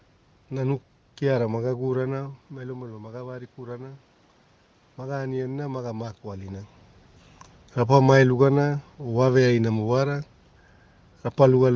nanu kiara mae vurana melomelo ma varikurana maga anianina maga mako alina. Rupu mae lugera voveaina mo wara rapa